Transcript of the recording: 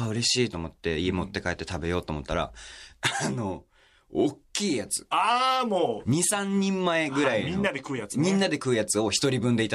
わ、嬉しいと思って家持って帰って食べようと思ったら、あの、大きいやつ。ああ、もう。2、3人前ぐらい、の。みんなで食うやつ、ね、みんなで食うやつを一人分でいた